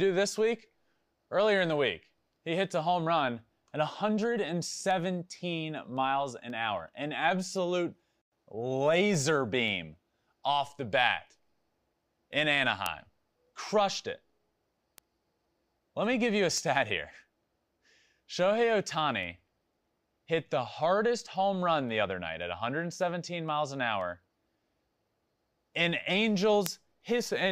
do this week? Earlier in the week, he hits a home run at 117 miles an hour, an absolute laser beam off the bat in Anaheim. Crushed it. Let me give you a stat here. Shohei Ohtani hit the hardest home run the other night at 117 miles an hour in Angels his and